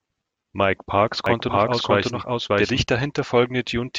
Mike Parkes konnte noch ausweichen, der dicht dahinter folgende Giunti